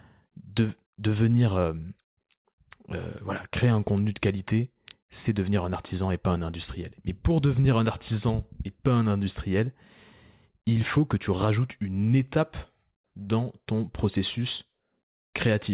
devenir euh, voilà, créer un contenu de qualité, c'est devenir un artisan et pas un industriel. Mais pour devenir un artisan et pas un industriel, il faut que tu rajoutes une étape dans ton processus créatif.